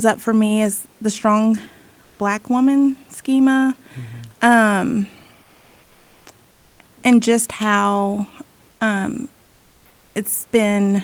up for me is the strong black woman schema, mm-hmm. um, and just how um, it's been,